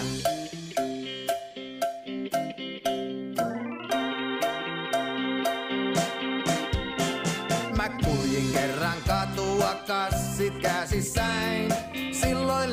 Mä kuljin kerran katua kassit käsissäin. Silloin